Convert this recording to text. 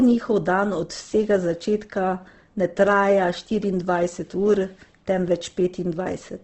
njihov dan od vsega začetka ne traja štiriindvajset ur, temveč petindvajset.